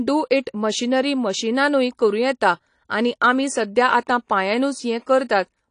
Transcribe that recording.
do it machinery मशिनानूय करूं येता आनी आमी सद्या आतां पांयांनूच ये करतात